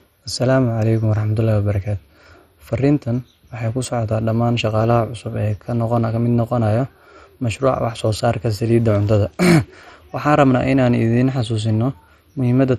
Asalaamu Calaykum Waraxmatullaahi Wabarakaatuh. Fariintan waxa ay ku socotaa dhammaan shaqaalaha cusub ee ka mid noqonaya mashruuca wax-soo-saarka saliidda cuntada. Waxaan rabnaa inaan idin xasuusino muhiimadda